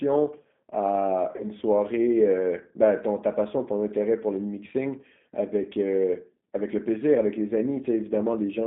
à une soirée, euh, ben, ton, ta passion, ton intérêt pour le mixing avec, euh, avec le plaisir, avec les amis. Tu sais, évidemment, les gens,